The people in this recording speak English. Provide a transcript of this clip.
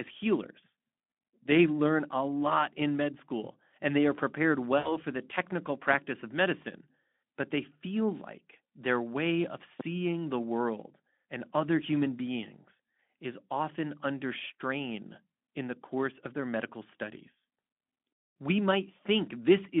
as healers. They learn a lot in med school and they are prepared well for the technical practice of medicine, but they feel like their way of seeing the world and other human beings is often under strain in the course of their medical studies. We might think this